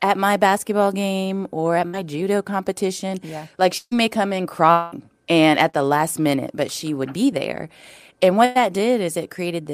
at my basketball game or at my judo competition, yeah. like she may come in crawling and at the last minute, but she would be there. And what that did is it created